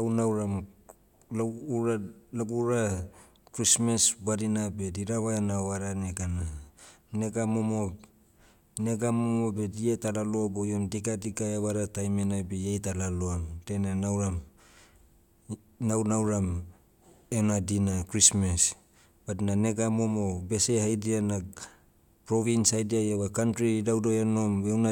nauram, lau ura- lagu ura, christmas badina beh dirava ena vara negana. Nega momo- nega momo beh dia ta laloa boiom dikadika evara taimina beh ia ita laloam. Dainai nauram, lau nauram, heuna dina christmas. Badina nega momo, bese haidia na, province haidiai ieva kantri idaudau enohom heuna